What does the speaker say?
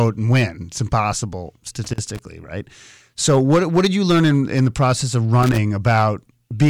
vote and win. It's impossible statistically, right? So what what did you learn in, in the process of running about being